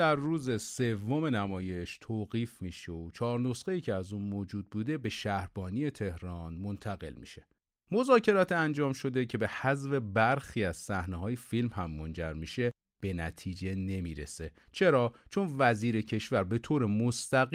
در روز سوم نمایش توقیف میشه و چهار نسخه ای که از اون موجود بوده به شهربانی تهران منتقل میشه. مذاکرات انجام شده که به حذف برخی از صحنه های فیلم هم منجر میشه به نتیجه نمیرسه چرا چون وزیر کشور به طور مستقیم